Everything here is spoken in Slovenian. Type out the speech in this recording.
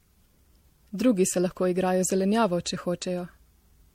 Drugi se lahko igrajo z zelenjavo, če hočejo!